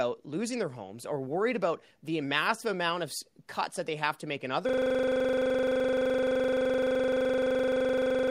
about losing their homes or worried about the massive amount of cuts that they have to make in other